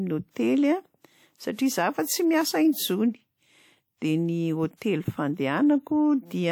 amin'ny hôtely a satria za fa tsy miasa intsony, de ny hôtely fandehanako dia